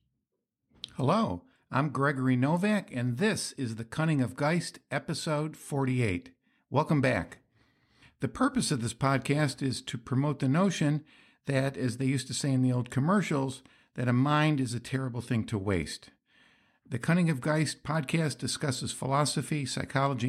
Hello, I'm Gregory Novak, and this is The Cunning of Geist, episode 48. Welcome back. The purpose of this podcast is to promote the notion that, as they used to say in the old commercials, that a mind is a terrible thing to waste. The Cunning of Geist podcast discusses philosophy, psychology,